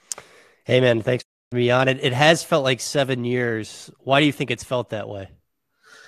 Hey, man, thanks me on. It, it has felt like seven years. Why do you think it's felt that way?